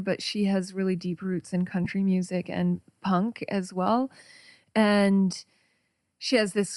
but she has really deep roots in country music and punk as well. And she has this